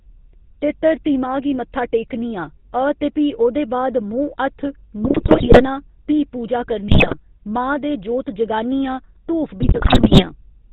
ते धरती मां गी मत्था टेकनी आं अ ते भी ओह्दे बाद मूंह् हत्थ मूंह् धोइयै ना भी पूजा करनी आं मां दे जोत जगानी आं धूफ बी धखानी आं।